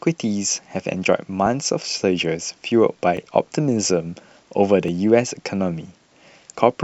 equities have enjoyed months of surges fuelled by optimism over the U S economy corporate